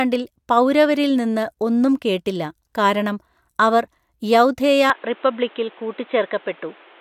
പൗരവരിൽ നിന്ന് ഒന്നും കേട്ടില്ല, കാരണം അവർ യൗധേയ റിപ്പബ്ലിക്കിൽ കൂട്ടിച്ചേർക്കപ്പെട്ടു,